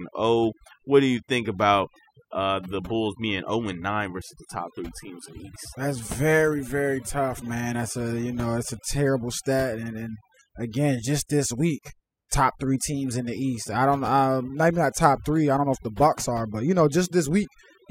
and 0. What do you think about uh, the Bulls being 0 9 versus the top three teams in the East. That's very, very tough, man. That's a you know, it's a terrible stat and, and again, just this week, top three teams in the East. I don't uh um, maybe not top three. I don't know if the Bucks are, but you know, just this week